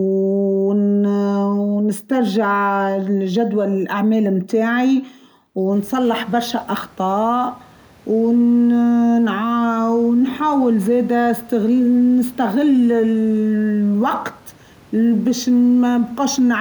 ونسترجع الجدول الأعمال متاعي ونصلح برشا أخطاء ونحاول زادة نستغل الوقت بش مانبقاش